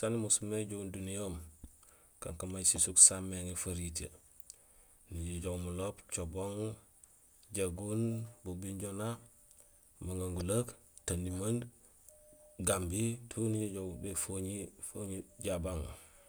saan imusumé ijoow duniyeem kankaan may sisúk saméŋé faritee. Nijojoow M'lomp, Thiobon, Diégoune, bo Bignona, Magangouleuk, Tendimande, Gambie, tout nijojoow bé Fogni, Fogni Diabang.